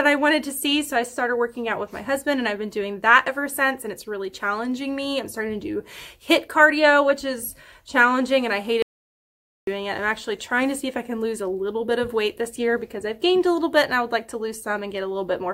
I wanted to see. So I started working out with my husband and I've been doing that ever since and it's really challenging me. I'm starting to do HIIT cardio, which is challenging and I hate doing it. I'm actually trying to see if I can lose a little bit of weight this year because I've gained a little bit and I would like to lose some and get a little bit more